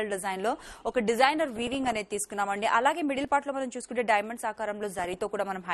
design లో ఒక designer weaving అనేది తీసుకున్నామండి అలాగే మిడిల్ పార్ట్ లో మనం చూసుకుంటే డైమండ్స్ ఆకారంలో జరితో కూడా మనం